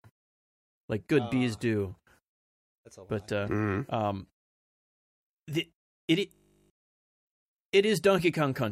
like good uh, bees do. That's a lot. But uh, mm-hmm. um, the, it it is Donkey Kong